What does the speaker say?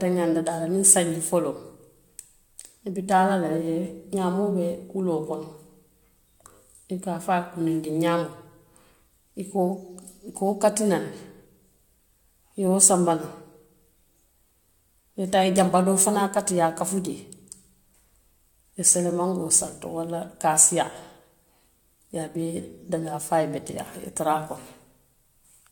ñaŋo dadaa la, niŋ sanji foloo mu, i bi taa la le ñaamoo be wuloo kono, i a fo a ye kunundiŋ ñaamoo i ka wo, i ka wo kati naŋ ne, i ye wo sanba naŋ, i ye taa i ye janba doo fanaŋ kati i ye a kafu jee, i ye sele mankoo santo walla kaasiyaa, i ye bee dadaa fo a ye beteyaa i ye tara a kono.